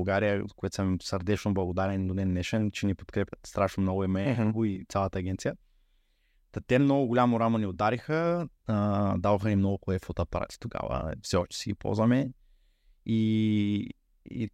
България, от което съм сърдечно благодарен до ден днешен, че ни подкрепят страшно много и е мен, и цялата агенция те много голямо рамо ни удариха, а, даваха ни много кое фотоапарати тогава, все още си ги ползваме. И, и